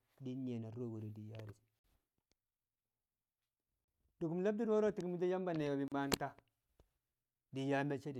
di̱ nyi̱ye̱ dṵro̱ we̱re̱ di yaa di̱ yaa di̱ shi̱n, Dṵkṵm le̱bdi̱r wo̱ro̱ ti̱ng mi̱ so̱ Yamba ne̱we̱ di̱ nta de yaa me̱cce̱ di̱